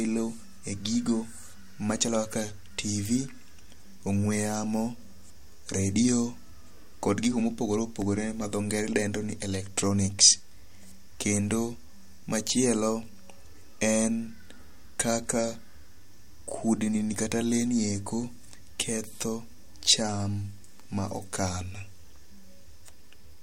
e gigo machalo kaka TV, ong'we yamo, radio kod gigo mopogore opogore ma dho knge re dendo ni electronics. Kendo machielo en kaka kudni ni kata le ni eko ketho cham ma okan.